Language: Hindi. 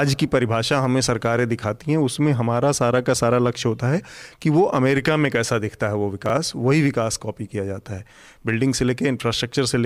की परिभाषा हमें सरकारें दिखाती हैं उसमें हमारा सारा का सारा लक्ष्य होता है कि वो अमेरिका में कैसा दिखता है वो विकास वही विकास कॉपी किया जाता है बिल्डिंग से लेके इंफ्रास्ट्रक्चर से